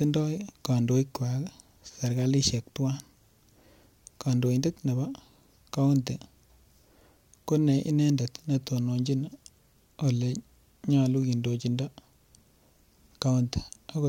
kotindoi kandoik kwak serkalisiek twan kandoindet nebo kaunti ko ne inendet ne tononjin Ole nyolu kindochindo kaunti ak